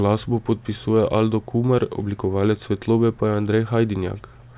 Glasbo podpisuje Aldo Kumar, oblikovalec svetlobe pa je Andrej Hajdinjak.